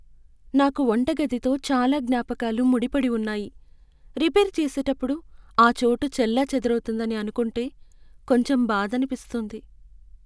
నాకు వంటగదితో చాలా జ్ఞాపకాలు ముడిపడి ఉన్నాయి, రిపేర్ చేసేటప్పుడు ఆ చోటు చెల్లాచెదరవుతుందని అనుకుంటే కొంచెం బాధనిపిస్తుంది.